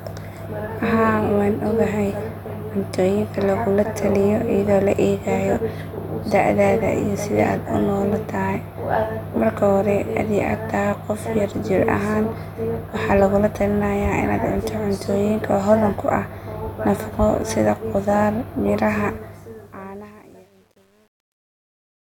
Haa waan ogahay cuntooyinka lagugula taliyo iyadoo la eegayo da’daada iyo sida aad u noolaatahay. Marka hore haddii aad tahay qof yar jir ahaan waxaa lagula talinayaa in aad cunto cuntooyin hodan ku ah nafaqo sida khudaar, miraha, caanaha iyo cuntooyinka ka